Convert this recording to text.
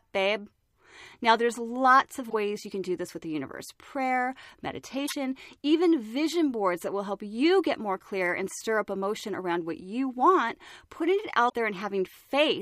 babe. Now, there's lots of ways you can do this with the universe prayer, meditation, even vision boards that will help you get more clear and stir up emotion around what you want, putting it out there and having faith